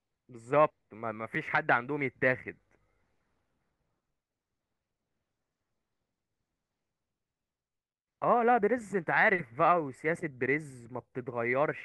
بالظبط ما ما فيش حد عندهم يتاخد اه لا بريز انت عارف بقى وسياسة بريز ما بتتغيرش